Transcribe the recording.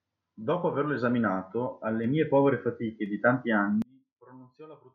Dopo averlo esaminato, alle mie povere fatiche di tanti anni pronunziò la brutta